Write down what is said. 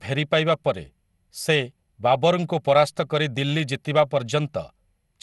ଫେରିପାଇବା ପରେ ସେ, ବାବରଙ୍କୁ ପରାସ୍ତ କରି ଦିଲ୍ଲୀ ଜିତିବା ପର୍ଯ୍ୟନ୍ତ,